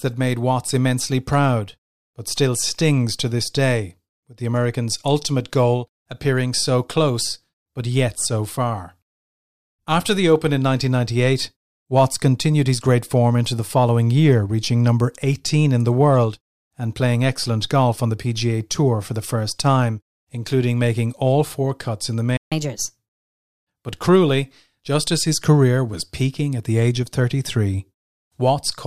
that made Watts immensely proud, but still stings to this day, with the Americans' ultimate goal appearing so close, but yet so far. After the Open in 1998, Watts continued his great form into the following year, reaching number 18 in the world and playing excellent golf on the PGA Tour for the first time, including making all four cuts in the majors. But cruelly, just as his career was peaking at the age of 33, Watts